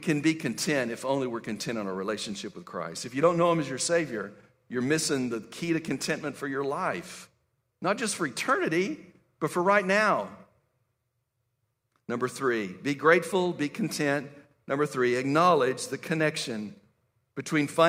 can be content if only we're content on our relationship with Christ. If you don't know Him as your Savior, you're missing the key to contentment for your life, not just for eternity, but for right now. Number three, be grateful, be content. Number three, acknowledge the connection between